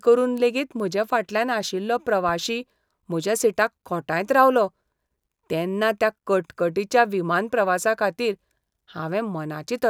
करून लेगीत म्हजे फाटल्यान आशिल्लो प्रवाशी म्हज्या सिटाक खोंटायत रावलो तेन्ना त्या कटकटीच्या विमानप्रवासाखातीर हांवें मनाची